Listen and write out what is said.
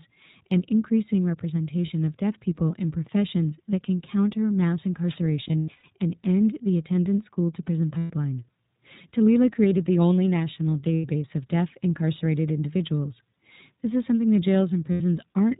and increasing representation of deaf people in professions that can counter mass incarceration and end the attendant school to prison pipeline. Talila created the only national database of deaf incarcerated individuals. This is something the jails and prisons aren't